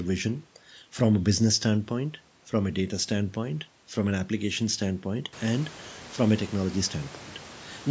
vision from a business standpoint, from a data standpoint, from an application standpoint, and from a technology standpoint.